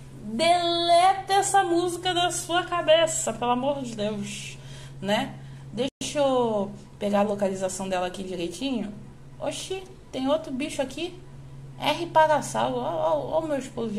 Deleta essa música da sua cabeça, pelo amor de Deus, né? Deixa eu pegar a localização dela aqui direitinho. Oxi, tem outro bicho aqui. R para sal Ó, ó, ó, meu esposo